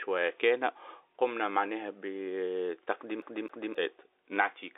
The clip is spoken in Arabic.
شوية كان قمنا معناها بتقديم احصاءات نعطيك